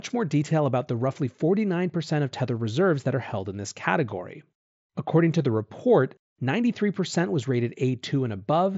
more detail about the roughly 49% of Tether reserves that are held in this category. According to the report, 93% was rated A2 and above,